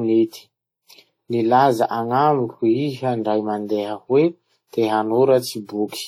ity: Nilaza agnamiko iha indray mandeha hoe te hanoratsy boky.